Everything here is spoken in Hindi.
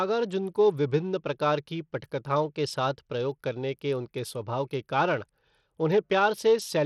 नागार्जुन को विभिन्न प्रकार की पटकथाओं के साथ प्रयोग करने के उनके स्वभाव के कारण उन्हें प्यार से